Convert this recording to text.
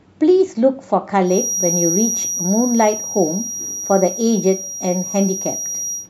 please look for Caleb when you reach Moonlight Home for The Aged and Handicapped